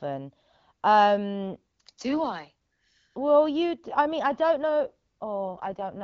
often. Um, do I? Well, you. I mean, I don't know. Or oh, I don't